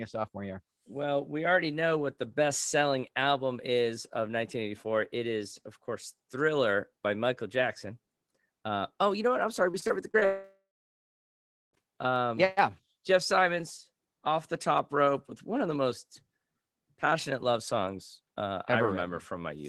of sophomore year. Well, we already know what the best selling album is of 1984. It is, of course, Thriller by Michael Jackson. Uh, oh, you know what? I'm sorry. We start with the Grammy Um, yeah. Jeff Simons off the top rope with one of the most passionate love songs uh, I remember from my youth.